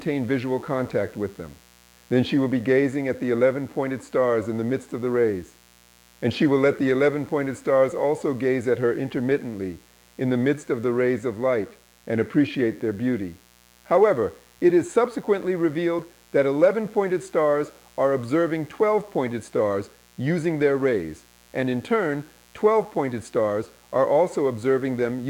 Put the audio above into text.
maintain visual contact with them. Then she will be gazing at the 11-pointed stars in the midst of the rays. And she will let the 11-pointed stars also gaze at her intermittently in the midst of the rays of light and appreciate their beauty. However, it is subsequently revealed that 11-pointed stars are observing 12-pointed stars using their rays, and in turn 12-pointed stars are also observing them